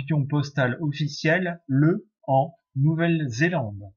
avion postal officiel le en Nouvelle-Zélande.